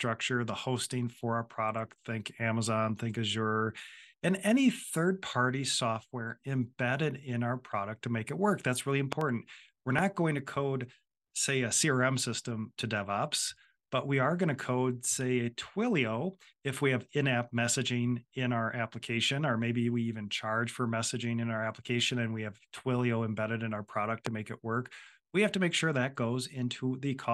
infrastructure, the hosting for our product. Think Amazon, think Azure, and any third party software embedded in our product to make it work. That's really important. We're not going to code, say, a CRM system to DevOps but we are going to code, say, a Twilio if we have in app messaging in our application, or maybe we even charge for messaging in our application and we have Twilio embedded in our product to make it work. We have to make sure that goes into the COGS